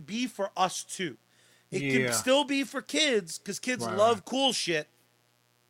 be for us too. It yeah. can still be for kids because kids love cool shit.